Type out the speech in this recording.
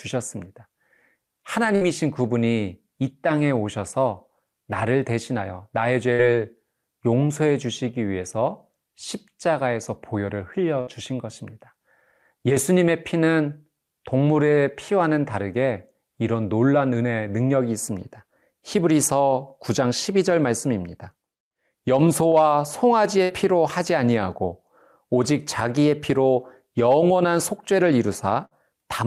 보내주셨습니다. 하나님이신 그분이 이 땅에 오셔서 나를 대신하여 나의 죄를 용서해 주시기 위해서 십자가에서 보혈을 흘려 주신 것입니다. 예수님의 피는 동물의 피와는 다르게 이런 놀란 은혜의 능력이 있습니다. 히브리서 9장 12절 말씀입니다. 염소와 송아지의 피로 하지 아니하고 오직 자기의 피로 영원한 속죄를 이루사